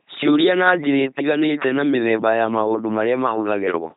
Ciũria na njĩra itiganĩte, na mĩthemba ya maũndũ marĩa mahũthagĩrũo